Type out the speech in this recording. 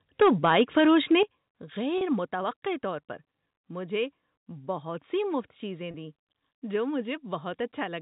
تو بایئک فروش نے غیر متوقع طور پر مجھے بہت سی مفت چیزیں دیں، جو مجھے بہت اچھا لگا۔